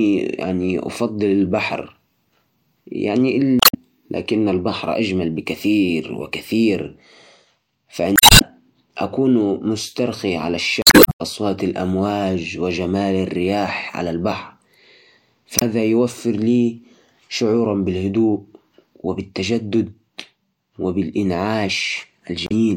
بالنسبالي والله بفضل البحر على الجبال أحب البحر لأنه يعطي شعور بالهدوء والاسترخاء وكمان أحب بالسباحة والرمل الأجواء البحرية تكون ممتعة ومليانه نشاط بتخليني أقضي وقت مع العائلة والأصدقاء مرة حلوة كمان أحب أسمع صوت الأمواج ونسيم البحر يخلي قلبي